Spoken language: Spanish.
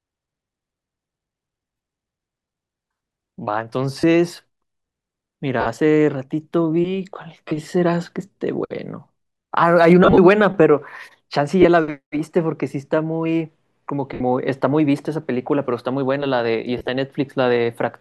Va, entonces, mira, hace ratito vi, ¿cuál que será que esté bueno? Ah, no, hay una muy buena, pero chance ya la viste porque sí está muy, como que muy, está muy vista esa película, pero está muy buena la de, y está en Netflix, la de